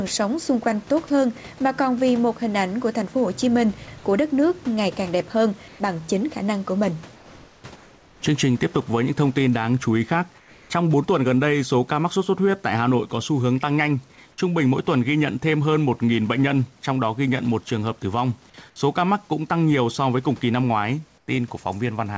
sống xung quanh tốt hơn mà còn vì một hình ảnh của thành phố Hồ Chí Minh, của đất nước ngày càng đẹp hơn bằng chính khả năng của mình. Chương trình tiếp tục với những thông tin đáng chú ý khác. Trong 4 tuần gần đây, số ca mắc sốt xuất huyết tại Hà Nội có xu hướng tăng nhanh. Trung bình mỗi tuần ghi nhận thêm hơn 1.000 bệnh nhân, trong đó ghi nhận một trường hợp tử vong. Số ca mắc cũng tăng nhiều so với cùng kỳ năm ngoái. Tin của phóng viên Văn Hải.